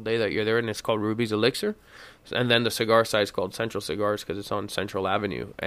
day that you're there. And it's called Ruby's Elixir, and then the cigar side is called Central Cigars because it's on Central Avenue.